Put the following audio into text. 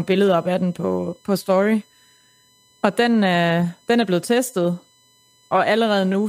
billeder op af den på, på story. Og den, øh, den er blevet testet og allerede nu